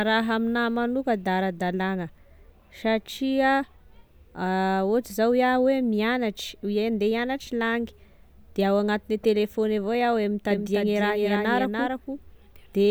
Raha aminahy magnoka da ara-dalagna satria ohatry zao iaho hoe hiagnatry hoe ande hiagnatry langy, de ao agnatine telefôny avao iaho e mitadia gne raha hianarako, da